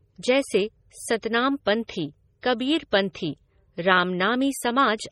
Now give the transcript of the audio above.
जैसे सतनामपंथी, कबीरपंथी, रामनामी समाज,